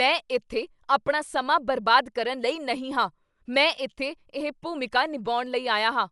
ਇੱਥੇ ਆਪਣਾ ਸਮਾਂ ਬਰਬਾਦ ਕਰਨ ਲਈ ਨਹੀਂ ਹਾਂ। ਮੈਂ ਇੱਥੇ ਇਹ ਭੂਮਿਕਾ ਨਿਭਾਉਣ ਲਈ ਆਇਆ ਹਾਂ।